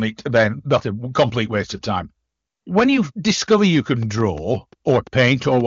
it, then that's a complete waste of time. When you discover you can draw or paint or